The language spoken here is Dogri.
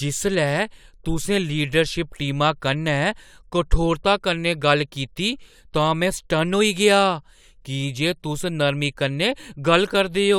जिसलै तुसें लीडरशिप टीमा कन्नै कठोरता कन्नै गल्ल कीती तां में सटन्न होई गेआ की जे तुस नरमी कन्नै गल्ल करदे